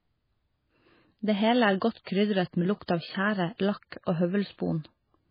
Det hele er godt krydret med lukt av tjære, lakk og høvelspon.